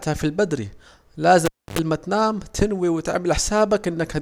في البدري، لازم ما تنام تنوي وتعمل حسابك انك